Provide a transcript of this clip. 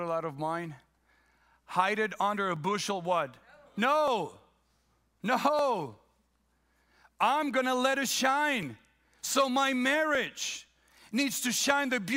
light of mine? Hide it under a bushel, what? No, no. no. I'm gonna let it shine. So my marriage needs to shine the